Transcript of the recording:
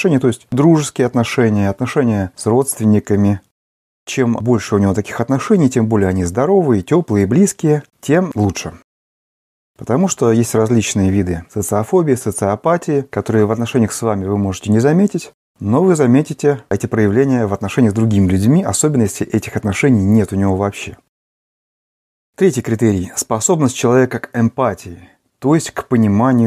то есть дружеские отношения, отношения с родственниками. Чем больше у него таких отношений, тем более они здоровые, теплые, близкие, тем лучше. Потому что есть различные виды социофобии, социопатии, которые в отношениях с вами вы можете не заметить, но вы заметите эти проявления в отношениях с другими людьми, особенно если этих отношений нет у него вообще. Третий критерий – способность человека к эмпатии, то есть к пониманию,